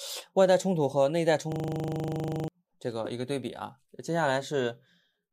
外在冲突和内在冲这个一个对比啊，接下来是